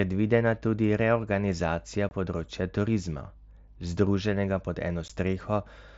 predvidena tudi reorganizacija področja turizma, združenega pod eno streho